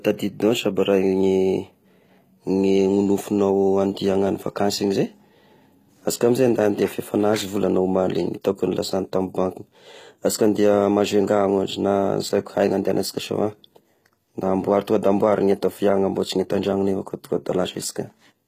tadidignao sambarà igny, igny no nofignao handia agnano vakansy igny zay! Asika amy izay nda handeha fa efa nahazo vola agnao omaly igny, hitako nilasagny tamy banky, asika handeha a Majunga na ohatry na sy aiko, aiza ny andehan-sika sa va? Namba-tonga da amboary ny entagna fa iahy amboatry entan-dragnonay akao koa tonga da lasa ahika.